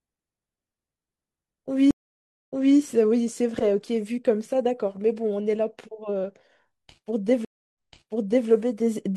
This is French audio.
Oui, c'est oui, c'est vrai, ok, vu comme ça, d'accord. Mais bon, on est là pour... euh, pour développer des,